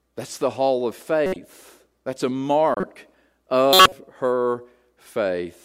That's the hall of faith. That's a mark of her faith.